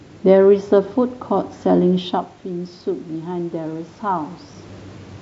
there is a food court selling shark's fin soup behind Darell's house